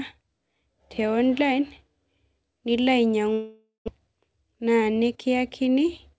teonline nilo ainyangu naa nikiyakini